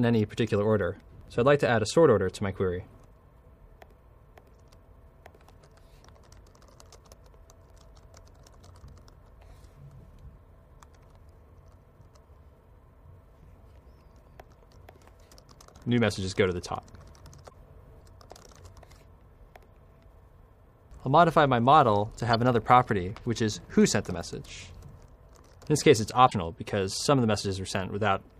in any particular order, so I'd like to add a sort order to my query. New messages go to the top. I'll modify my model to have another property, which is who sent the message. In this case, it's optional because some of the messages were sent without